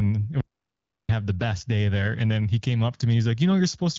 and it have the best day there. And then he came up to me. He's like, you know, you're supposed to